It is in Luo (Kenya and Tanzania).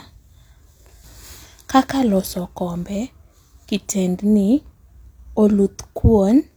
kaka loso kombe, kitendni, oluth kuon,